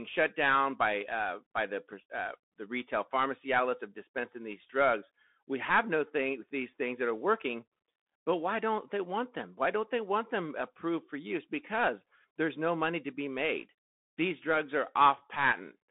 shut down by uh, by the uh, the retail pharmacy outlets of dispensing these drugs. We have no thing these things that are working, but why don't they want them? Why don't they want them approved for use? Because there's no money to be made. These drugs are off patent.